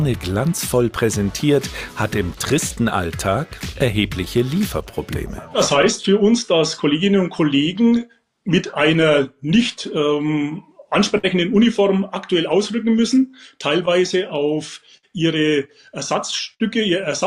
glanzvoll präsentiert, hat im tristen Alltag erhebliche Lieferprobleme. Das heißt für uns, dass Kolleginnen und Kollegen mit einer nicht ähm, ansprechenden Uniform aktuell ausrücken müssen, teilweise auf ihre Ersatzstücke, ihre